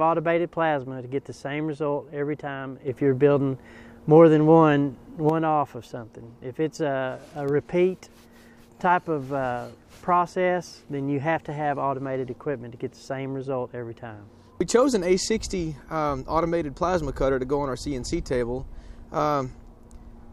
automated plasma to get the same result every time if you're building more than one one off of something. If it's a, a repeat type of uh, process, then you have to have automated equipment to get the same result every time. We chose an A60 um, automated plasma cutter to go on our CNC table, um,